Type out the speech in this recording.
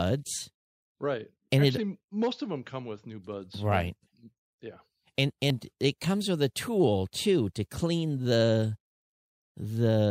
buds. Right. And Actually, it, most of them come with new buds. Right. Yeah and and it comes with a tool too to clean the the